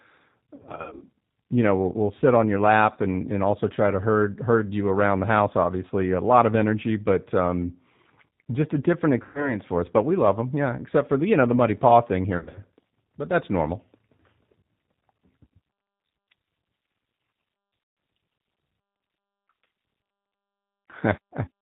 Um you know, will will sit on your lap and and also try to herd herd you around the house obviously. A lot of energy, but um just a different experience for us, but we love them. Yeah, except for the you know the muddy paw thing here and there, but that's normal.